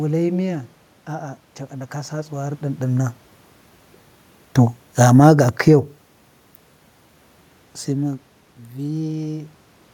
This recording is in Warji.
layi miya? Aa can a ndaka sa tsuwati dindina, to gha maga khiyau, Sai mun Vyi